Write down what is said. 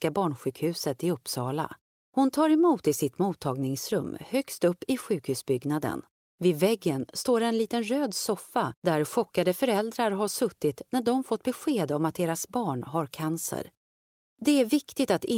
barnsjukhuset i Uppsala. Hon tar emot i sitt mottagningsrum högst upp i sjukhusbyggnaden. Vid väggen står en liten röd soffa där chockade föräldrar har suttit när de fått besked om att deras barn har cancer. Det är viktigt att